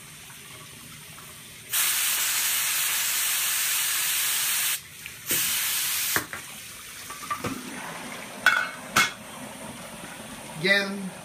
Again,